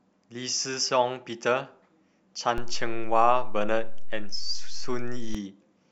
Lee Shih Shiong Peter Chan Cheng Wah Bernard and Sun Yee